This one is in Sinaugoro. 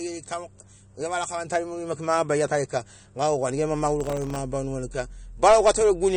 aigeri gevaga lakavani tarimari maki mabarari iatariai kika gagaugauni gema maguri garori mabarari nugariai kika. Barau gatore guineani